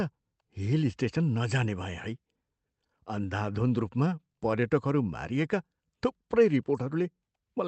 Hill station नजाने भएँ है। अन्धाधुन्ध रूपमा पर्यटकहरू मारिएका थुप्रै रिपोर्टहरूले